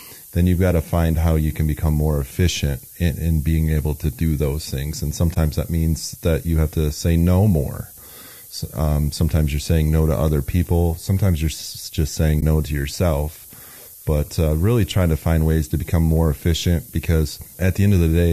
then you've got to find how you can become more efficient in, in being able to do those things. And sometimes that means that you have to say no more. So, um, sometimes you're saying no to other people. Sometimes you're s- just saying no to yourself but uh, really trying to find ways to become more efficient because at the end of the day,